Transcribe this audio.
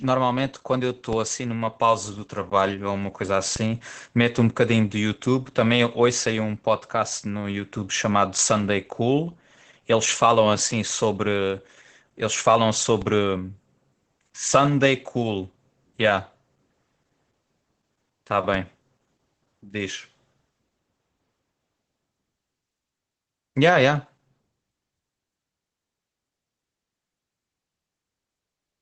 normalmente, quando eu estou assim numa pausa do trabalho ou uma coisa assim, meto um bocadinho de YouTube. Também eu ouço aí um podcast no YouTube chamado Sunday Cool. Eles falam assim sobre. Eles falam sobre Sunday Cool. Yeah, tá bem. Diz. Yeah, yeah.